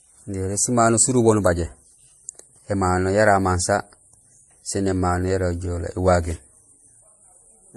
Doré simano surubo nubajé: éméno yara amansa sin émano yara ajoolee; éwagéén